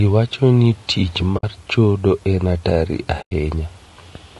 wacho ni tich mar chodo en atari ahinya.